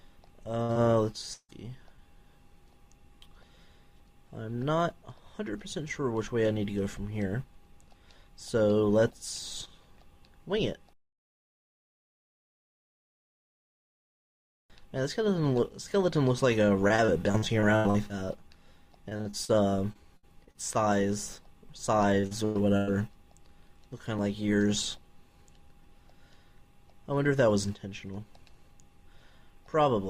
Uh, let's see. I'm not 100% sure which way I need to go from here. So let's wing it. Man, the skeleton, lo skeleton looks like a rabbit bouncing around like that. And it's, uh, its size, size or whatever. Look kind of like ears. I wonder if that was intentional. Probably.